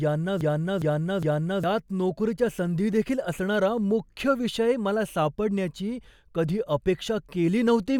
त्यात नोकरीच्या संधी देखील असणारा मुख्य विषय मला सापडण्याची कधी अपेक्षा केली नव्हती